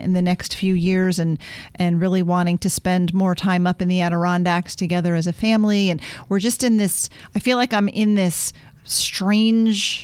in the next few years and and really wanting to spend more time up in the Adirondacks together as a family. And we're just in this. I feel like I'm in this strange